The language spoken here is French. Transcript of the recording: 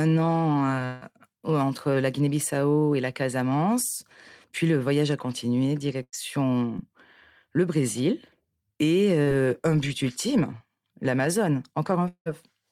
un an euh, entre la Guinée-Bissau et la Casamance. Puis le voyage a continué, direction le Brésil. Et euh, un but ultime, l'Amazone, encore un fleuve.